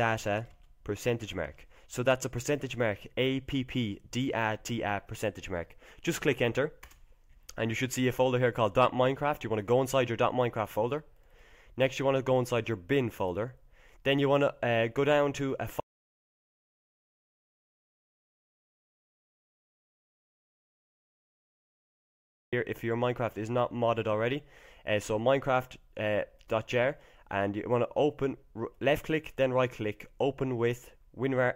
data percentage mark. So that's a percentage mark A P P D A T A percentage mark. Just click enter and you should see a folder here called .minecraft. You want to go inside your .minecraft folder. Next you want to go inside your bin folder then you want to uh, go down to a file here if your Minecraft is not modded already. Uh, so minecraft.jar. Uh, and you want to open, left click, then right click, open with WinRAR